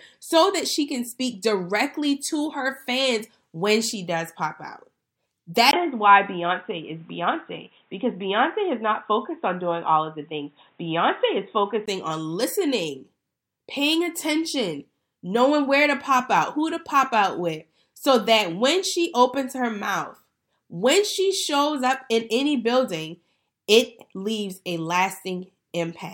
so that she can speak directly to her fans when she does pop out. That is why Beyonce is Beyonce because Beyonce is not focused on doing all of the things. Beyonce is focusing on listening, paying attention, knowing where to pop out, who to pop out with, so that when she opens her mouth, when she shows up in any building, it leaves a lasting impact.